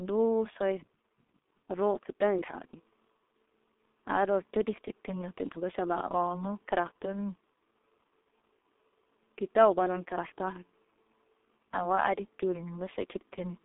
nduwu soyi ruwu kitawuya, aa ruwutu di citinna tulloso baa, ruwunu n kratu n. Kitawu gonun grata awo adi tulloso cittin